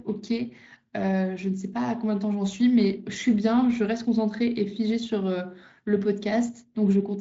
OK. Euh, je ne sais pas à combien de temps j'en suis, mais je suis bien, je reste concentrée et figée sur euh, le podcast, donc je